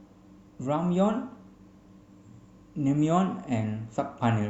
Ramyeon Naengmyeon and Saag Paneer